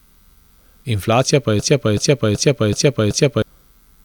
Inflacija pa je